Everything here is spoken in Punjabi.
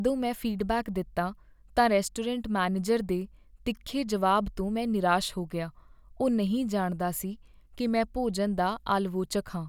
ਜਦੋਂ ਮੈਂ ਫੀਡਬੈਕ ਦਿੱਤਾ ਤਾਂ ਰੈਸਟੋਰੈਂਟ ਮੈਨੇਜਰ ਦੇ ਤਿੱਖੇ ਜਵਾਬ ਤੋਂ ਮੈਂ ਨਿਰਾਸ਼ ਹੋ ਗਿਆ। ਉਹ ਨਹੀਂ ਜਾਣਦਾ ਸੀ ਕੀ ਮੈਂ ਭੋਜਨ ਦਾ ਆਲਵੋਚਕ ਹਾਂ।